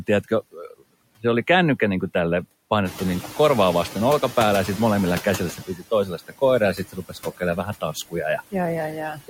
tiedätkö, se oli kännykkä niin kuin tälle painettu niin kuin korvaa vasten olkapäällä ja sitten molemmilla käsillä se piti toisella sitä koiraa ja sitten se rupesi kokeilemaan vähän taskuja ja, ja, ja, ja.